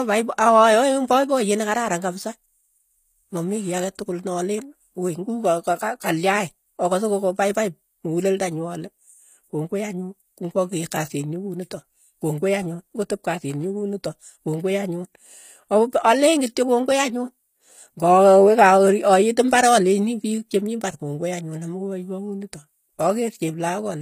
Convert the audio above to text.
ak ayae eng' poipoyeet ne kararan kapsa, mamii kiy ake tukul ne aleen woi ngu ka- ka- kalyain, akase ko pa- pa- pai mukuleldo nyu ale kongoi anyun, ingwa peet kasiit nyuu ne unitok, kongoi anyun, ng'otep kasit kasit nyii kunitok, kongoi anyun, ako alen kityok kongoi anyun, kawe a- ait imbar aleini piik che mi imbar kongoi anyun amu ko aywa ko unitok, akeer cheplakok